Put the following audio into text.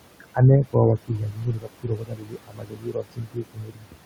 Ane ko awakili ak nguni kapkiruok kunyalili ama che irwakchin bik ko ng'ering'